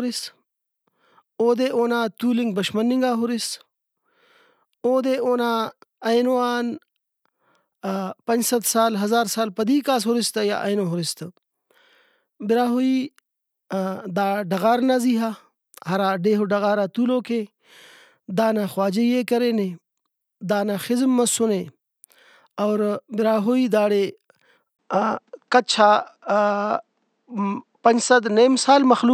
ہُرس اودے اونا تولنگ بش مننگا ہُرس اودے اونا اینو آن پنچ صد سال ہزار سال پدی کاس ہُرس تہ یا اینو ہُرس تہ براہوئی دا ڈغار نا زیہا ہرا ڈیہہ ؤ ڈغا تولوکے دانا خواجہی ئے کرینے دانا خزم مسنے اور براہوئی داڑے کچا پنچ صد نیم سال مخلوق